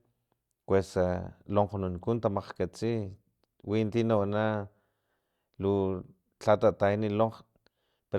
kuesa lokgnunku tamakgkatsi winti nawana lu lha tatayani lonkg para